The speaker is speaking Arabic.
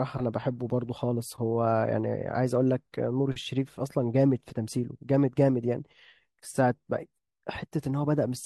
أنا بحبه برضو خالص هو يعني عايز أقول لك آه، نور الشريف أصلا جامد في تمثيله جامد جامد يعني ساعة بقى حتة إن هو بدأ من